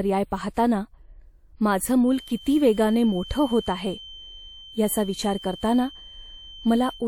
पर्याय पाहताना माझं मूल किती वेगाने मोठं होत आहे याचा विचार करताना मला